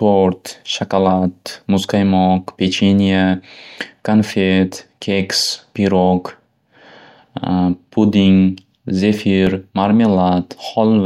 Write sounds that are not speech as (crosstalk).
to'rt, shakalat, muzqaymoq, pechiniya, kanfet, keks, pirog, (hesitation) puding, zefir, marmelad, xolva,